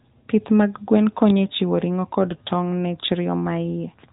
Pith mag gwen konyo e chiwo ring'o kod tong' ne chrio ma iye